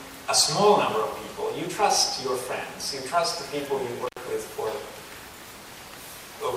a small number of people. You trust your friends, you trust the people you with for over